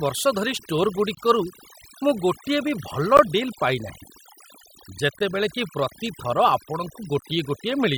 ବର୍ଷ ଧରି ଷ୍ଟୋରଗୁଡ଼ିକରୁ ମୁଁ ଗୋଟିଏ ବି ଭଲ ଡିଲ୍ ପାଇନାହିଁ, ଯେତେବେଳେ କି ପ୍ରତି ଥର ଆପଣଙ୍କୁ ଗୋଟିଏ ଗୋଟିଏ